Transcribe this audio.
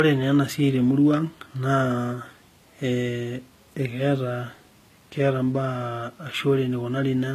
ena siai temurua ang naa keeta mbaa ashu ore enikunari naa